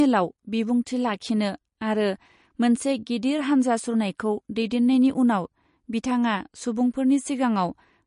मेलाव बिबुंथि लाखिनो आरो मोनसे गिदिर हान्जा सुरनायखौ दैदेन्नायनि उनाव, बिथाङा सुबुंफोरनि सिगाङाव